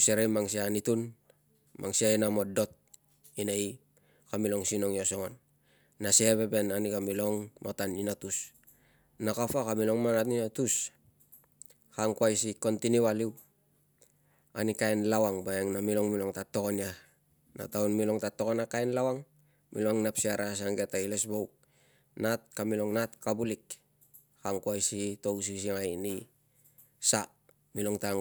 sere a mang siei a anutan, aina madot inei kamilong sinong i osangan. na si aveven ani kamilong matan inatus. Na kapa ka milong matan inatus ka ankoi si kon tinue aliu ani kain iau ang voiang namilong ta atogon ia na taun milong ta togon a kain lavang iles vauk kamilol nat, kavulik ka angkoi si to ausingal ani sa milong t angkol